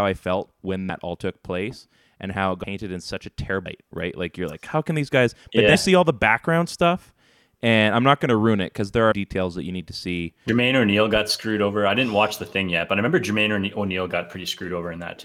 I felt when that all took place and how it painted in such a terrible light, right? Like you're like, how can these guys? But yeah. then see all the background stuff, and I'm not going to ruin it because there are details that you need to see. Jermaine O'Neal got screwed over. I didn't watch the thing yet, but I remember Jermaine O'Neal got pretty screwed over in that